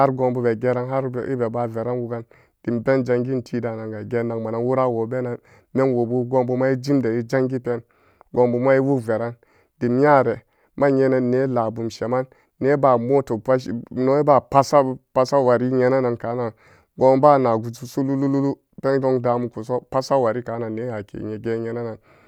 hargo'onbube geran har be-ebeba veran wugan dimpen janginti dana-nan-gan geen-nagma nan wora awobenan memwobu go'onbuma ejimde ejangi pen goonbu ma ewuk veran dim nyare ma nyenan neelabum sheman neeba moto pashi neeba pasabu pasawari nyenanan kaannan goonbana gusu'sululu pendon damikuso pasawari kanan nee'ake geen nyena-nan